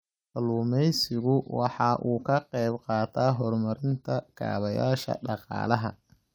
Kalluumaysigu waxa uu ka qayb qaataa horumarinta kaabayaasha dhaqaalaha.